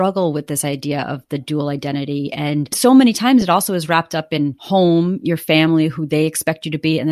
struggle with this idea of the dual identity. And so many times it also is wrapped up in home, your family, who they expect you to be, and